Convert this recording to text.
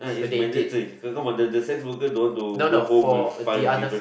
uh is mandatory the sex worker don't want to go home with five different